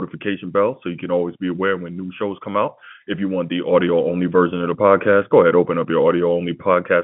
notification bell so you can always be aware when new shows come out. If you want the audio only version of the podcast, go ahead, open up your audio only podcast